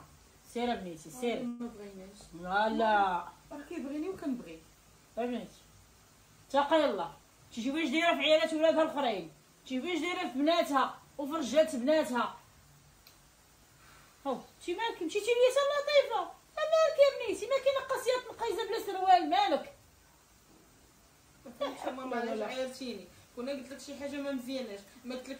سير بنيتي آه، سير ما بغيناش لا لا راه كيبغيني وكنبغي بنيتي تقي الله تشوفي واش دايره في عيالات ولادها الاخرين تشوفي واش دايره في بناتها وفرجات بناتها هاو تي مالك مشيتي ليا تالا لطيفه مالك يا بنيتي ما كاين يا تنقيزه بلا سروال مالك ماما علاش عايرتيني كنا قلت لك شي حاجه ما مزيانهش ما قلت لك